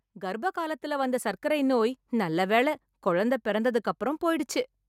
கர்ப்ப காலத்தில வந்த சர்க்கரை நோய், நல்லவேள, குழந்தை பிறந்ததுக்கப்பறம் போய்டுச்சு...